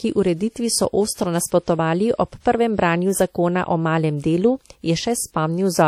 ureditvi so ostro nasprotovali ob prvem branju zakona o malem delu, je še spomnil